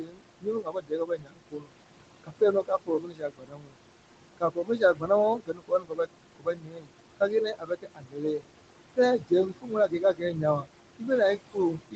zɛŋ nyiŋi ŋa pɔri dɛɛ kapɔ́ nya ɓa kɔlɔ. Fɛ̃ɛ nɔ́ a kɔlɔ mɛni sìɣe a kpanaŋɔɔ. Ká kɔlɔ mɛni sìɣe a kpanaŋɔɔ gɛ-ní kwa káa ní- ní kwa pai nɛ̃ɛ. Káa ɣeniɛ a pai kɛ́ a nɛ̂lɛɛ. Kɛɛ zɛŋ fé wɛli kaa kɛi nya ɓa ífe lɛɛ a íkòloŋ ínɛni